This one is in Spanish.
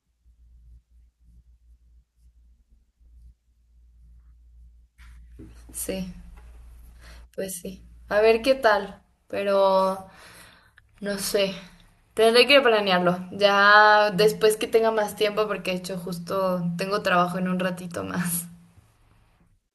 Sí. Pues sí. A ver qué tal. Pero no sé. Tendré que planearlo. Ya después que tenga más tiempo, porque de hecho justo tengo trabajo en un ratito más.